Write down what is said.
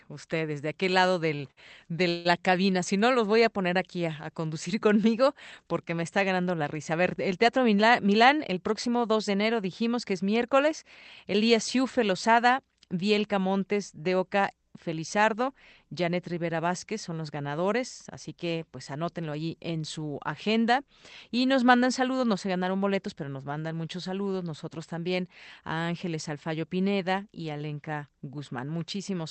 ustedes de aquel lado del, de cabina. Si no, los voy a poner aquí a, conducir conmigo porque me está ganando la risa. A ver, el Teatro Milán, el próximo 2 de enero, dijimos que es miércoles, Elías Siufe Lozada, Bielca Montes de Oca Felizardo Janet Rivera Vázquez son los ganadores, así que pues anótenlo ahí en su agenda. Y nos mandan saludos, no se ganaron boletos, pero nos mandan muchos saludos, nosotros también, a Ángeles Alfayo Pineda y a Lenka Guzmán. Muchísimos